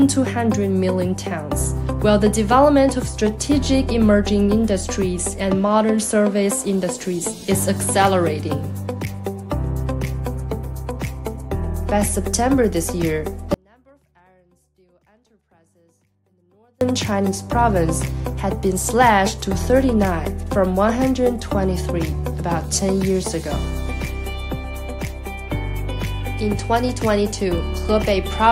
200 million tons while the development of strategic emerging industries and modern service industries is accelerating. By September this year, the northern Chinese province had been slashed to 39 from 123 about 10 years ago. In 2022, Hebei